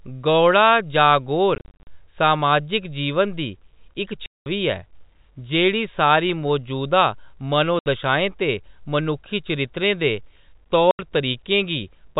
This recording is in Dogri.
गौड़ा जागोर समाजिक जीवन दी इक छवि ऐ, जेह्‌‌ड़ी सारी मजूदा मनोदशाएं ते मनुक्खी चरित्रें दे तौर तरीकें गी